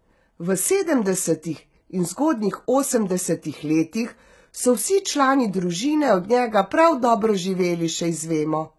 V sedemdesetih in zgodnjih osemdesetih letih so vsi člani družine od njega prav dobro živeli, še izvemo.